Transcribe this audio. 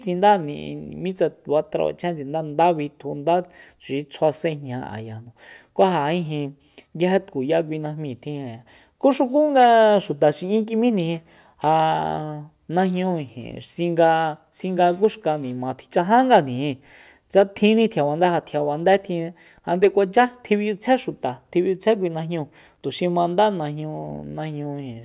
tsinda mi- mitsa fatra fachjen tsinda nda bitju nda tuxi tsjua s'ejña ayajnu ku ja ijin nguije tkuya kui najmíi tjinjni ku xukunga xuta xi'in kim'íjni ja najñu ijin singa- singa ku xkanima tjichajangajnijin tsa tjinjni tjiaba nde ja tjiaba nde tjin ja nde kuacha tjiminchyitsjae xuta tjiminchyitsjae kui najnúu tuxi mandá najñu- najñu